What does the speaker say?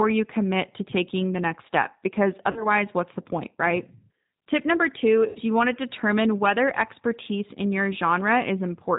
you commit to taking the next step, because otherwise, what's the point, right? Tip number two you want to determine whether expertise in your genre is important.